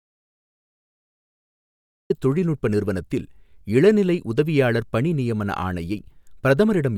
தொழில்நுட்ப நிறுவனத்தில் இளநிலை உதவியாளர் பணி நியமன ஆணையை பிரதமரிடம்